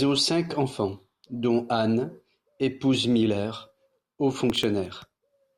ont cinq enfants, dont Anne, épouse Miller, haut fonctionnaire.